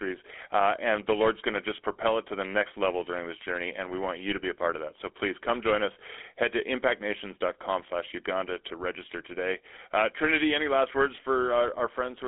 uh, and the Lord's going to just propel it to the next level during this journey. And we want you to be a part of that. So please come join us. Head to impactnations.com/uganda to register today. Uh, Trinity, any last words for our, our friends who